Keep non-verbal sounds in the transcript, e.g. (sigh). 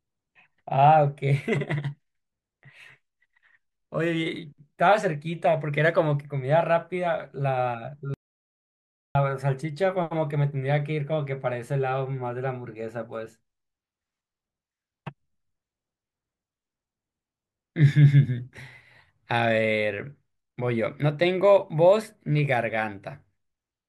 Ah, ok. (laughs) Oye, y estaba cerquita porque era como que comida rápida, la, la salchicha como que me tendría que ir como que para ese lado más de la hamburguesa, pues. (laughs) A ver, voy yo. No tengo voz ni garganta,